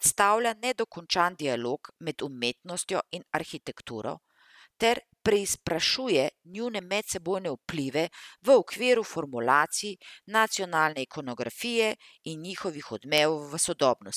predstavlja nedokončan dialog med umetnostjo in arhitekturo ter preizprašuje njune medsebojne vplive v okviru formulacij nacionalne ikonografije in njihovih odmevov v sodobnosti.